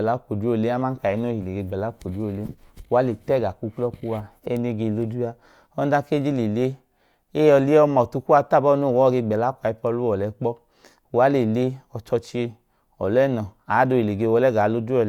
gbẹla kwodre ole aman k’ohile ge gbela kw’odre ole aman k’ohile ge gbẹla kw’odre olen, uwale tẹẹga k’uklo kuwa ẹ nege l’odre a. Ọnda keje le le eyo le oma ọtu kuwa taabọọ noo uwa yọ gbẹla kwai pọluwa ọlẹ kpọ uwa le le ọchọọchi ọlẹnọ aada ohile ge w’ọlẹ gaa l’odre